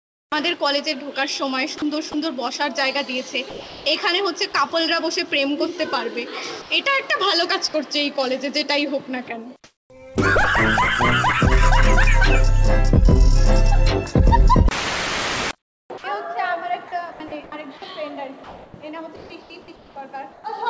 আমাদের কলেজে ঢোকার সময় সুন্দর সুন্দর বসার জায়গা দিয়েছে এখানে হচ্ছে কাপলরা বসে প্রেম করতে পারবে এটা একটা ভালো কাজ করছে এই কলেজে যেটাই হোক না কেন